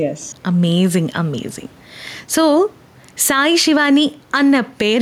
yes amazing amazing so Sai Shivani అన్న పేరు